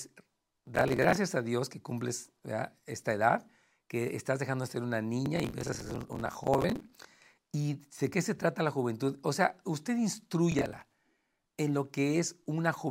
darle gracias a Dios que cumples esta edad, que estás dejando de ser una niña y empiezas a ser una joven y de qué se trata la juventud. O sea, usted instruyala en lo que es una